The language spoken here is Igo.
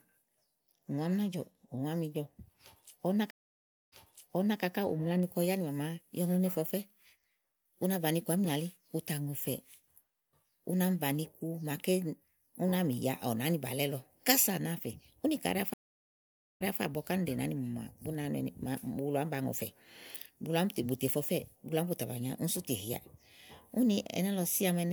ùŋò ná jɔ̀ɔ̀, ùŋò àámi ìí jɔ, ɔwɔ náka ká ù mla ni kɔ yá ni màmáá. u ne fè ɔfɛ́, u na bàni iku àá miìnya ùtà ŋɔ̀ ɔ̀fɛ́ɛ̀, u na mi bàni iku màaké ú náa mì ya ɔ̀wɔ̀ nàánì bàlɛ́ lɔ. kasa ànàáa fɛà fɛà, úni kàɖi à fa bɔ̀ɔ kɔ áànɖe nàánìmo maa bú náa nɔni bulu àámi bù tà ŋɔ̀fɛ̀ɛ bulu àámi bù tè fè ɔfɛ́ɛ̀. bulu àámi bù tà bàní kíàmi ni kíami úni sú tè heàà. úni ɛnɛ́lɔ síã àámi